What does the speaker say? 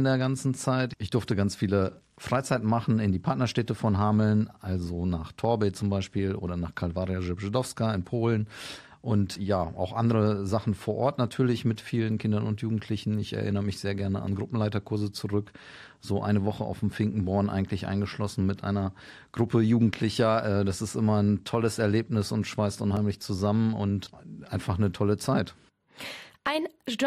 der ganzen Zeit. Ich durfte ganz viele Freizeiten machen in die Partnerstädte von Hameln, also nach Torbay zum Beispiel oder nach Kalwaria Żebrzydowska in Polen. Und ja, auch andere Sachen vor Ort natürlich mit vielen Kindern und Jugendlichen. Ich erinnere mich sehr gerne an Gruppenleiterkurse zurück. So eine Woche auf dem Finkenborn eigentlich eingeschlossen mit einer Gruppe Jugendlicher. Äh, das ist immer ein tolles Erlebnis und schweißt unheimlich zusammen und einfach eine tolle Zeit. Ein